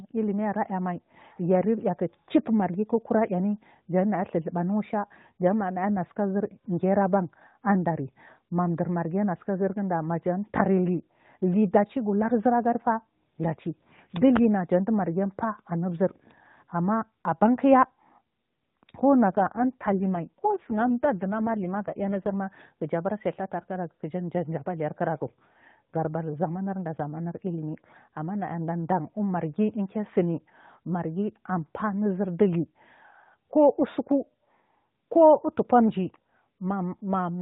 illimi arayamai yare raye cif margikkura ayane janaya suzubunu musha jan manaje sika zir geriban an ɗari maɗurmmergi anatsidan tanuri ɗaci gulaur zirabe abamfa ɗace ɗilina jan ɗimargi far zir agari ammma a bankya kunagu antalma kusu amda ɗunama hima ga aiynuzirma kiya bura ɗhetu arkiragu kyanyajam bali arkiregu gaɗabar zir mawana janga illimi dan umargi inkesun margi anfanuzirga liko usuku kur utufangi maryi anfa nwurɗili ko vsuku ma